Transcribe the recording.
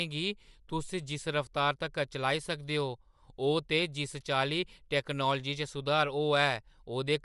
गी तुस जिस रफ्तार तगर चलाई सकदे ओ, ओह् ते जिस चाल्ली टैक्नालोजी च सुधार होआ ऐ, ओह्दे